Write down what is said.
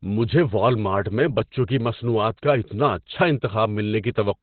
مجھے والمارٹ میں بچوں کی مصنوعات کا اتنا اچھا انتخاب ملنے کی توقع